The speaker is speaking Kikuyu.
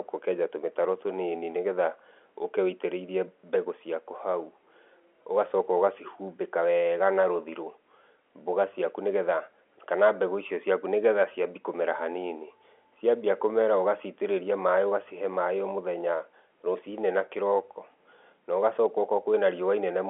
ũkenja tũmĩtaro tũnini nĩgetha ũke wĩitĩrĩirie mbegũ ciaku hau, ũgacoka ũgacihumbĩka wega na rũthirũ, mboga ciaku nĩgetha, kana mbegũ icio ciaku nĩgetha ciambie kũmera hanini. Ciambia kũemara ũgaciitĩrĩria maĩ ũgacihe maĩ o mũthenya, rũcinĩ na kĩroko, na ũgacoka okorwo kwĩna riũa inene